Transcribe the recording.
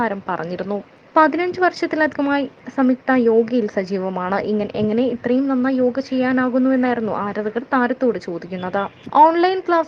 താരം പറഞ്ഞിരുന്നു പതിനഞ്ച് വർഷത്തിലധികമായി സംയുക്ത യോഗയിൽ സജീവമാണ് ഇങ്ങനെ എങ്ങനെ ഇത്രയും നന്നായി യോഗ ചെയ്യാനാകുന്നു എന്നായിരുന്നു ആരാധകർ താരത്തോട് ചോദിക്കുന്നത് ഓൺലൈൻ